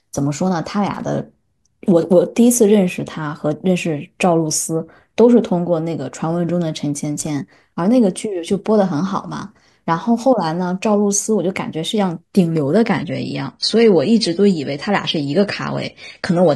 怎么说呢，他俩的，我我第一次认识他和认识赵露思都是通过那个传闻中的陈芊芊，而那个剧就播得很好嘛。然后后来呢，赵露思我就感觉是像顶流的感觉一样，所以我一直都以为他俩是一个咖位，可能我